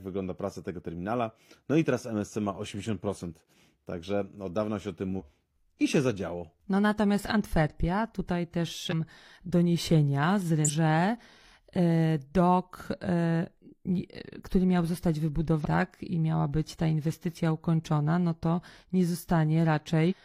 wygląda praca tego terminala. No i teraz MSC ma 80%. Także od dawna się o tym i się zadziało. No natomiast Antwerpia, tutaj też doniesienia z że dok który miał zostać wybudowany, tak, i miała być ta inwestycja ukończona, no to nie zostanie raczej